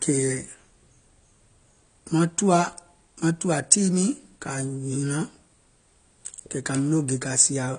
kɛ̀ɛ̀ tùwȧ tiì miiŋ kȧ nyùnȧŋ, kɛ̀ kȧ miŋ noo gè kȧ sìȧ